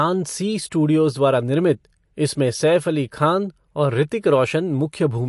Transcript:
plan C studios द्वारा निर्मित, इसमें सैफ़ अली खान और ऋतिक रोशन मुख्य